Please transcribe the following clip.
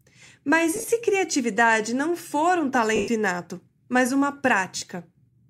Mas e se criatividade não for um talento inato, mas uma prática?